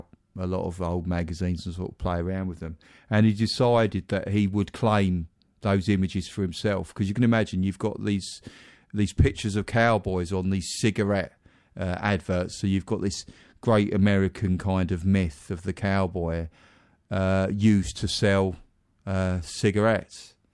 a lot of old magazines and sort of play around with them. And he decided that he would claim those images for himself because you can imagine you've got these these pictures of cowboys on these cigarette uh, adverts. So you've got this great American kind of myth of the cowboy uh, used to sell uh, cigarettes.